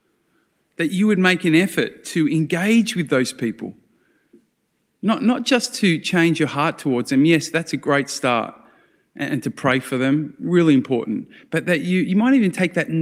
That you would make an effort to engage with those people. Not, not just to change your heart towards them. Yes, that's a great start. And to pray for them, really important. But that you, you might even take that